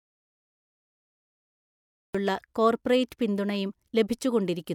Corporate പിന്തുണയും ലഭിച്ചുകൊണ്ടിരിക്കുന്നു.